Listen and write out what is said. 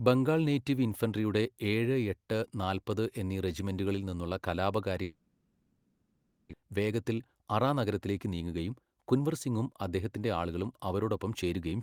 Bengal native ഇൻഫൻട്രിയുടെ ഏഴ്, എട്ട്, നാല്പത് എന്നീ റെജിമെൻ്റുകളിൽ നിന്നുള്ള കലാപകാരികളായ വേഗത്തിൽ അറാ നഗരത്തിലേക്ക് നീങ്ങുകയും കുൻവർ സിങ്ങും അദ്ദേഹത്തിന്റെ ആളുകളും അവരോടൊപ്പം ചേരുകയും